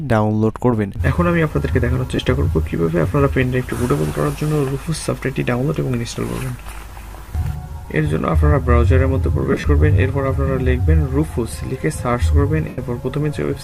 download করবেন এখন আমি আপনাদেরকে দেখানোর চেষ্টা করব কিভাবে আপনারা পেন ড্রাইভটি বুটেবল করার জন্য রুফুস সফটওয়্যারটি ডাউনলোড এবং ইনস্টল করবেন এর জন্য আপনারা ব্রাউজারের মধ্যে প্রবেশ করবেন এরপর আপনারা লিখবেন রুফুস লিখে সার্চ করবেন এরপর প্রথমে যে ওয়েবসাইটটি